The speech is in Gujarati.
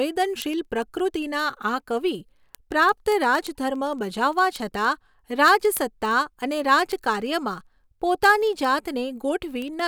સંવેદનશીલ પ્રકૃતિના આ કવિ પ્રાપ્ત રાજધર્મ બજાવવા છતાં રાજસત્તા અને રાજકાર્યમાં પોતાની જાતને ગોઠવી ન